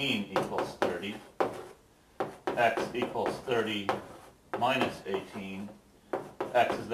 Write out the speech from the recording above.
equals 30. x equals 30 minus 18. x is